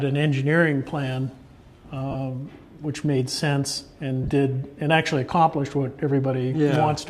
an engineering plan, um, which made sense and did and actually accomplished what everybody yeah. wants